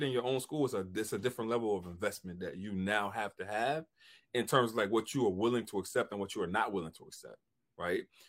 in your own school, it's a it's a different level of investment that you now have to have in terms of like what you are willing to accept and what you are not willing to accept, right?